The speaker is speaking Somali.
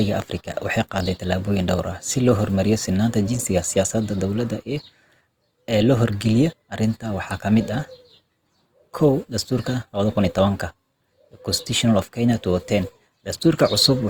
Bariga Afrika, waxay qaadday tallaabooyin dhowr ah si loo hormariyo sinnaanta jinsiga. Siyaasadaha dowladda ee loo hirgeliyay arrintan waxaa ka mid ah: 1.Dastuurka 2010 Constitution of Kenya 2010 Dastuurka cusub